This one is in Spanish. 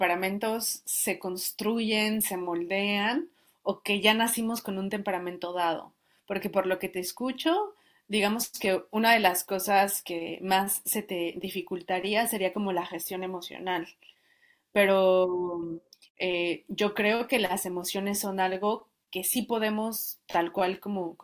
temperamentos se construyen, se moldean o que ya nacimos con un temperamento dado? Porque por lo que te escucho, digamos que una de las cosas que más se te dificultaría sería como la gestión emocional. Pero eh, yo creo que las emociones son algo que sí podemos, tal cual como,